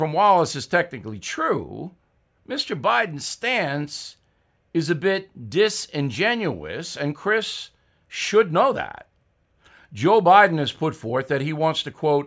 from Wallace is technically true, Mr. Biden's stance is a bit disingenuous, and Chris should know that. Joe Biden has put forth that he wants to, quote,